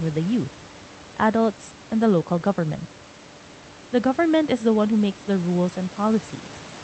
with the youth, adults, and the local government. The government is the one who makes the rules and policies.